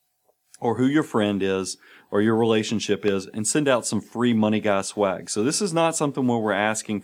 or who your friend is or your relationship is and send out some free money guy swag. So this is not something where we're asking